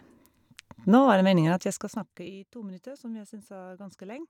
Nå er det meningen at jeg skal snakke i to minutter, som jeg synes er ganske lenge.